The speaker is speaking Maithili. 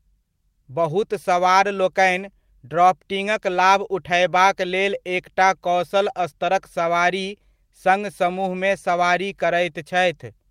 बहुत सवारलोकनि ड्राफ्टिङ्गक लाभ उठयबाक लेल एकटा कौशल स्तरक सवारी सङ्ग समूहमे सवारी करैत छथि।